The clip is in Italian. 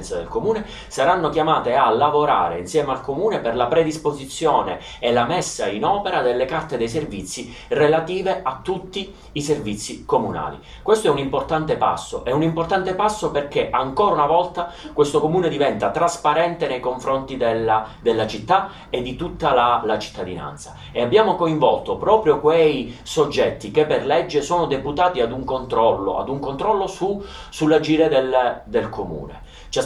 del comune, saranno chiamate a lavorare insieme al comune per la predisposizione e la messa in opera delle carte dei servizi relative a tutti i servizi comunali. Questo è un importante passo, è un importante passo perché ancora una volta questo comune diventa trasparente nei confronti della, della città e di tutta la, la cittadinanza e abbiamo coinvolto proprio quei soggetti che per legge sono deputati deputati ad un controllo, ad un controllo su, sull'agire del, del comune. Ci